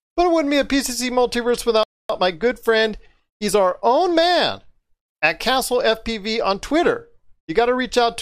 But it wouldn't be a PCC multiverse without my good friend. He's our own man at Castle FPV on Twitter. You got to reach out